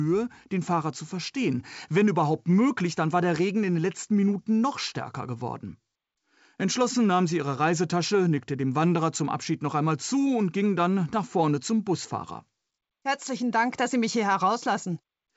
Mühe, den Fahrer zu verstehen. Wenn überhaupt möglich, dann war der Regen in den letzten Minuten noch stärker geworden. Entschlossen nahm sie ihre Reisetasche, nickte dem Wanderer zum Abschied noch einmal zu und ging dann nach vorne zum Busfahrer. Herzlichen Dank, dass Sie mich hier herauslassen.